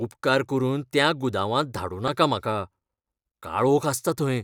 उपकार करून त्या गुदावांत धाडूं नाका म्हाका. काळोख आसता थंय.